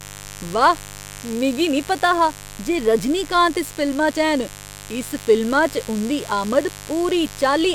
वाह्! मिगी निं पता हा जे रजनीकांत इस फिल्मा च हैन। इस फिल्मा च उं'दी आमद पूरी चाल्ली